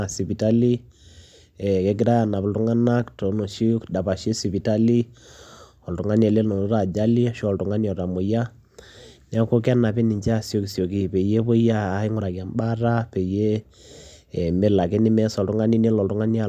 naa sipitali ee kegirai aanap iltung'anak too noshi dapashi e sipitali, oltung'ani ele loinoto ajali ashu oltung'ani otamueyia. Neeku kenapi ninche aasiokisioki peyie epuoi a aing'uraki embaata peyie ee melo ake nimess oltung'ani nelo oltung'ani